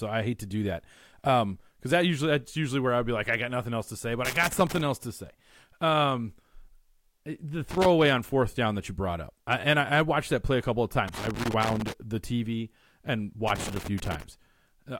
So I hate to do that, because um, that usually that's usually where I'd be like, I got nothing else to say, but I got something else to say. Um, eh, the throwaway on fourth down that you brought up, I, and I, I watched that play a couple of times. I rewound the TV and watched it a few times